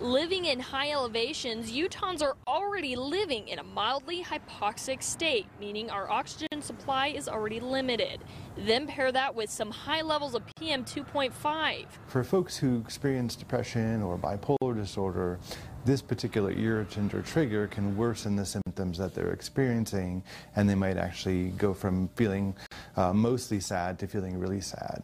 Living in high elevations, Utahns are already living in a mildly hypoxic state, meaning our oxygen supply is already limited. Then pair that with some high high levels of PM 2.5. For folks who experience depression or bipolar disorder, this particular irritant or trigger can worsen the symptoms that they're experiencing, and they might actually go from feeling uh, mostly sad to feeling really sad.